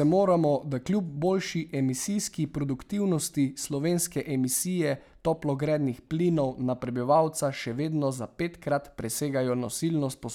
moramo, da kljub boljši emisijski produktivnosti slovenske emisije toplogrednih plinov na prebivalca še vedno za petkrat presegajo nosilno